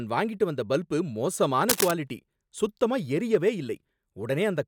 வாங்கிட்டு வந்த பல்பு மோசமான குவாலிட்டி, சுத்தமா எரியவேயில்லை, உடனே அந்தக்